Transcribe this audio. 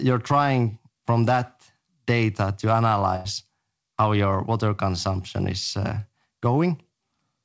you're trying from that data to analyze how your water consumption is uh, going.